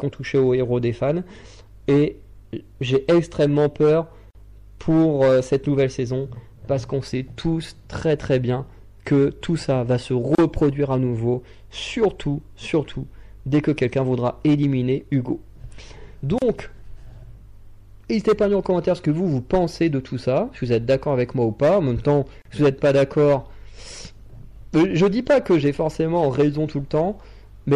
qu'on touchait aux héros des fans, et j'ai extrêmement peur pour euh, cette nouvelle saison parce qu'on sait tous très très bien que tout ça va se reproduire à nouveau, surtout, surtout, dès que quelqu'un voudra éliminer Hugo. Donc, N'hésitez pas à dire en commentaire ce que vous, vous pensez de tout ça, si vous êtes d'accord avec moi ou pas. En même temps, si vous n'êtes pas d'accord, euh, je dis pas que j'ai forcément raison tout le temps, mais